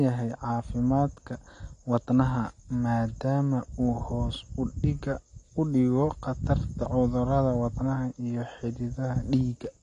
yahay caafimaadka wadnaha maadaama uu hoos u dhigo khatarta cudurrada wadnaha iyo xididdada dhiigga.